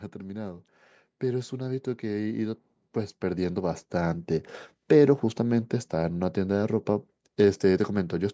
terminado. Pero es un hábito que he ido pues perdiendo bastante. Pero justamente estaba en una tienda de ropa. Este, te comento, yo